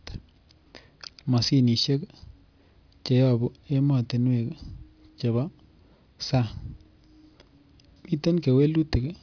moshinishek cheyobu emotinuek chebo sang, miten kewelutik